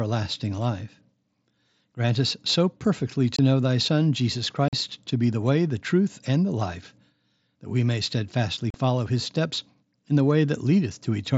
everlasting life, grant us so perfectly to know thy Son, Jesus Christ, to be the way, the truth, and the life, that we may steadfastly follow his steps in the way that leadeth to eternal